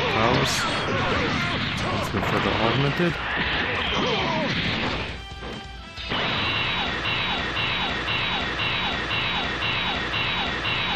powers. It's been further augmented.